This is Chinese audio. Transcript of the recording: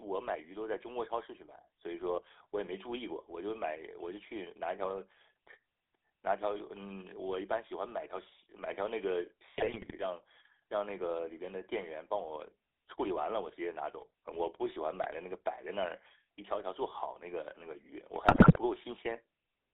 我买鱼都在中国超市去买，所以说我也没注意过，我就买我就去拿一条拿条嗯，我一般喜欢买条鲜买条那个鲜鱼，让让那个里边的店员帮我处理完了，我直接拿走。嗯我不喜欢买了那个摆在那儿一条一条做好那个那个鱼，我害怕它不够新鲜。